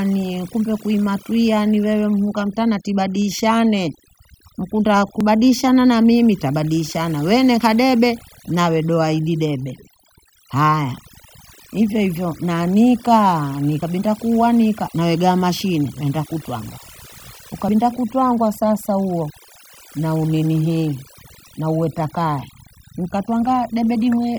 jamani, kumpe kuimatuia ni wewe mhuka mta na tibadishane. Mkunta kubadishana na mimi, tabadishana. Wene kadebe na we doa ididebe. Haya. Ife ifyo, na nika, nika binta kuwa nika na wegea mashine, wenda kutuangwa. Uka binta kutuangwa sasa uo, na uninihi, na uetakae. Mkatuangwa debedi mwe